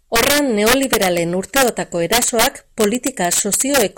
Horra neoliberalen urteotako erasoak politika